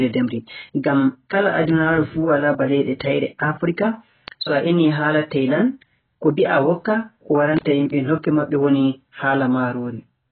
ndemri. Ngam kala adunaaru walaa ba taƴre leyɗe Afirika, so a innii haala Taylan, ko mbi'aa wokka, ko waranta yimɓe noppi maɓɓe woni haala maaroori.